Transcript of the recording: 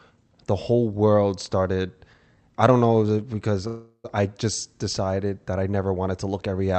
the whole world started. I don't know because I just decided that I never wanted to look at